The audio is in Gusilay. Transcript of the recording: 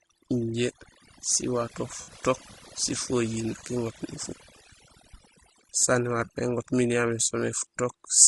Injé siwato futook sifojiir nak iŋoot nufuk; saan iwarmé iŋoot niyaméén soniyee futook